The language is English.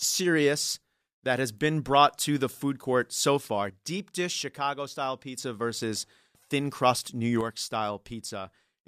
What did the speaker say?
serious that has been brought to the food court so far deep dish Chicago style pizza versus thin crust New York style pizza.